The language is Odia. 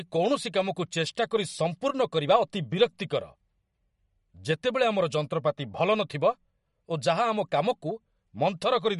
କୌଣସି କାମକୁ ଚେଷ୍ଟା କରି ସମ୍ପୁର୍ଣ୍ଣ କରିବା ଅତି ବିରକ୍ତିକର, ଯେତେବେଳେ ଆମର ଯନ୍ତ୍ରପାତି ଭଲ ନଥିବ ଓ ଯାହା ଆମ କାମକୁ ମନ୍ଥର